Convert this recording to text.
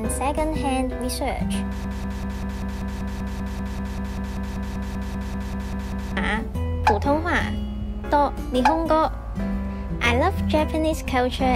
second hand research. 话普通话と日本語 I love Japanese culture